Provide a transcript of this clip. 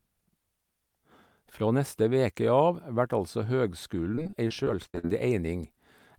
Frå neste veke av vert altså høgskulen ei sjølvstendig eining,